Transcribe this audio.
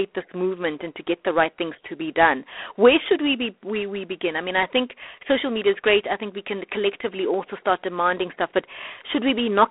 this movement and to get the right things to be done. Where should we, be, we, we begin? I mean, I think social media is great. I think we can collectively also start demanding stuff. But should we be knocking